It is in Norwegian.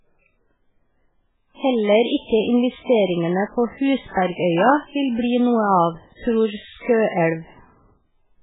Heller ikke investeringene på Husbergøya vil bli noe av , tror Skøelv.